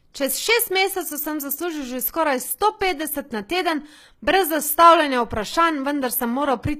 Čez šest mesecev sem zaslužil že skoraj sto petdeset na teden, brez zastavljanja vprašanj, vendar sem moral